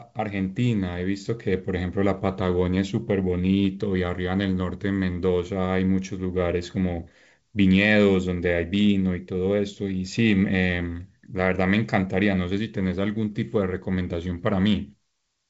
Argentina. He visto que, por ejemplo, la Patagonia es súper bonito y arriba en el norte, en Mendoza, hay muchos lugares como viñedos donde hay vino y todo esto. Y sí, em, la verdad me encantaría. No sé si tenés algún tipo de recomendación para mí.